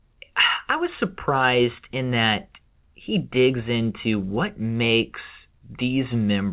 I was surprised in that he digs into what makes these members